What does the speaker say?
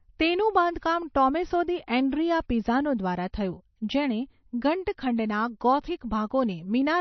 તેનું બાંધકામ Tommaso di Andrea Pisano દ્વારા થયું, જેણે ઘંટખંડના ગોથીક ભાગોને